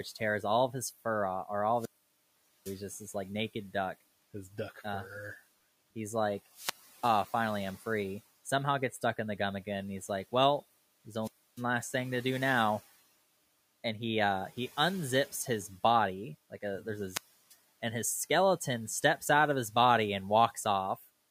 which tears all of his fur off, or just this like naked duck. His duck uh, fur. Uh, he's like, oh, finally I'm free. Somehow gets stuck in the gum again. he's like, well, there's last thing to do now. And he uh he unzips his body like a there's a and his skeleton steps out of his body and walks off.